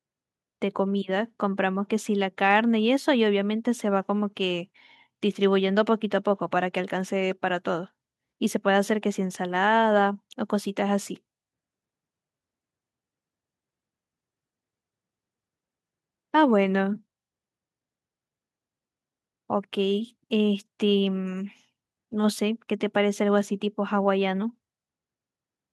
de comida, compramos que sí la carne y eso, y obviamente se va como que distribuyendo poquito a poco para que alcance para todos. Y se puede hacer que sí ensalada o cositas así. Ah, bueno, ok. Este, mm, no sé, ¿qué te parece algo así tipo hawaiano?